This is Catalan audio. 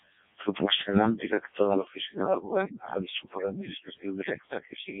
Proporcionar al director de l'Oficina del Govern el suport administratiu directe que sigui